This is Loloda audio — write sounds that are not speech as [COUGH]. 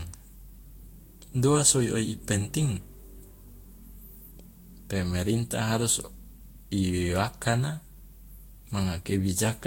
doa so oi oi penting? Pemerintah harus [HESITATION] akana manga kebijakan